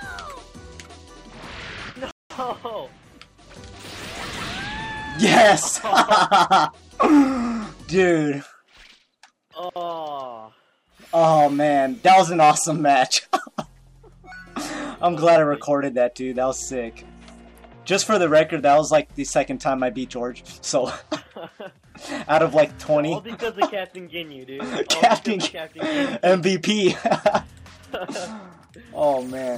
No! Yes! Oh. Dude. Oh. Oh man, that was an awesome match. I'm glad I recorded that, dude. That was sick. Just for the record, that was like the second time I beat George. So, out of like 20. All because of Captain Ginyu, dude. Captain, Captain Ginyu. MVP. oh man.